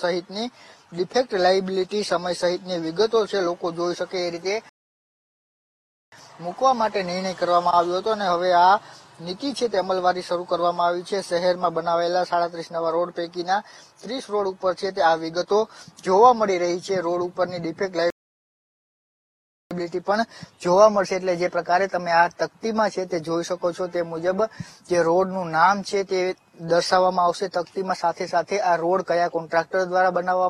સહિતની defect liability સમય સહિતની વિગતો છે લોકો જોઈ શકે એ રીતે મૂકવા માટે નિર્ણય કરવામાં આવ્યો હતો અને હવે આ નીતિ છે તે અમલવારી શરૂ કરવામાં આવી છે શહેરમાં બનાવેલા સાડત્રીસ નવા રોડ પૈકીના ત્રીસ રોડ ઉપર છે તે આ વિગતો જોવા મળી રહી છે રોડ ઉપરની ડિફેક્ટ લાયબિલિટી પણ જોવા મળશે એટલે જે પ્રકારે તમે આ તકતીમાં છે તે જોઈ શકો છો તે મુજબ જે રોડનું નામ છે તે દર્શાવવામાં આવશે તકતીમાં સાથે સાથે આ રોડ કયા કોન્ટ્રાક્ટર દ્વારા બનાવવામાં